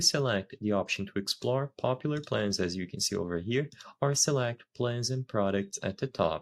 select the option to explore popular plans as you can see over here, or select plans and products at the top.